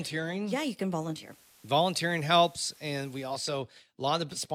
Volunteering. yeah, you can volunteer volunteering helps and we also a lot of the